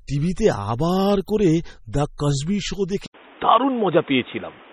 টিভিতে আবার করে "দ্য কসবি শো" দেখে দারুণ মজা পেয়েছিলাম।